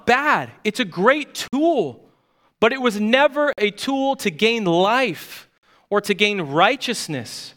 bad, it's a great tool, but it was never a tool to gain life or to gain righteousness.